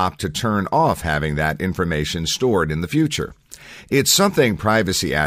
opt to turn off having that information stored in the future. It's something privacy